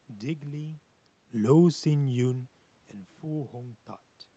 Dick Lee Loh Sin Yun and Foo Hong Tatt